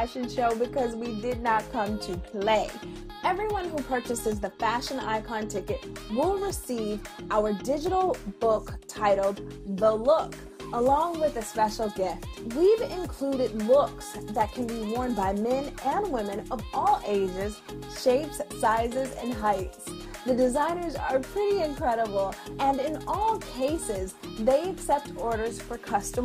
fashion show because we did not come to play everyone who purchases the Fashion Icon ticket will receive our digital book titled The Look, along with a special gift. We've included looks that can be worn by men and women of all ages, shapes, sizes, and heights. The designers are pretty incredible, and in all cases, they accept orders for custom